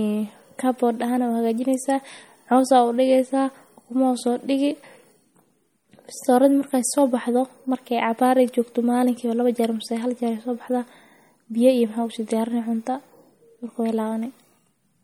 hagajine carboard ahan aya u hagajineysaa, coos ayaa udigeysaa ukumaaha usodigi, baas doorad markee so baxdo, markee cabar ee jogto malinkiba haljeer mase lawa jeer ayey so baxdaa, biya iyo maxaa u si diyarini cunta, Maark wey lawani.